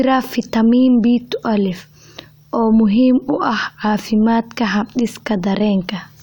jira fitamiin B12, oo muhiim u ah caafimaadka habdhiska dareenka.